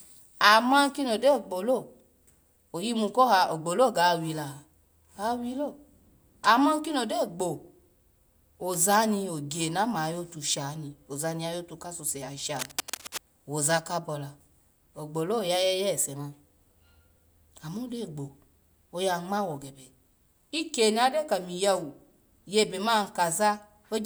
ama kini ogyo gbolo oyimu koha ogbolo ogawila awilo ama ikini ogyo gbo ozani ogya nama yatushani ozani ya yo tu ka suse ya sha woza kabo la ogbolo oya yeye, ese ma, amo gyo gbo oya ngma wo gebe ikyeni agyo miya wu yebe ma kaza ogya